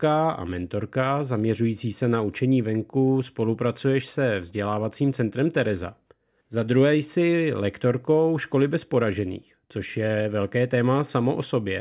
a mentorka zaměřující se na učení venku spolupracuješ se vzdělávacím centrem Tereza. Za druhé jsi lektorkou školy bez poražených, což je velké téma samo o sobě.